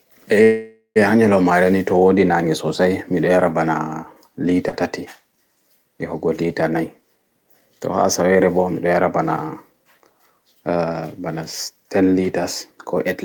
Eeh ha nyalomaare ne to woɗi naange sosai miɗo yara ɓana lita tati sa'I go ɓo lita nai ha asawere ɓo miɗo yara ten litas ko eight